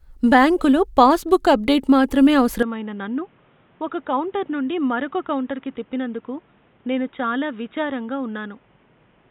బ్యాంకులో passbook update మాత్రమే అవసరమైన నన్ను ఒక కౌంటర్ నుండి మరొక కౌంటర్కు తిప్పినందుకు నేను చాలా విచారంగా ఉన్నను.